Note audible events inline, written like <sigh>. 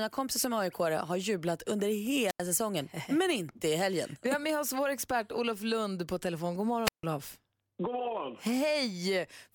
mina kompisar som aik har jublat under hela säsongen, <laughs> men inte i helgen. Vi har med oss vår expert Olof Lund på telefon. God morgon Olof. God morgon. Hej!